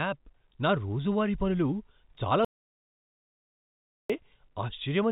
App నా రోజువారీ పనులు చాలా ఆశ్చర్యమనిపించింది.